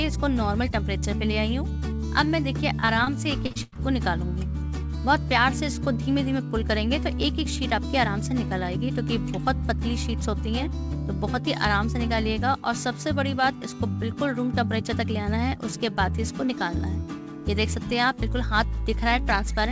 इसको normal temperature पे ले आई हूँ अब मैं देखिए आराम से एक एक शीट को निकालूंगी बहुत प्यार से इसको धीमे धीमे पुल करेंगे तो एक एक शीट आपकी आराम से निकल आएगी क्योंकि तो बहुत पतली शीट्स होती हैं तो बहुत ही आराम से निकालिएगा और सबसे बड़ी बात इसको बिल्कुल रूम टेम्परेचर तक ले आना है उसके बाद ही इसको निकालना है ये देख सकते हैं आप बिल्कुल हाथ दिख रहा है ट्रांसपेरेंट